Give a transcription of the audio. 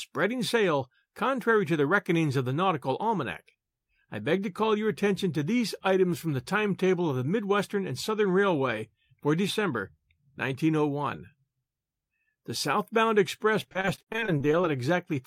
spreading sail contrary to the reckonings of the nautical almanac, I beg to call your attention to these items from the timetable of the Midwestern and Southern Railway for December 1901. The southbound express passed Annandale at exactly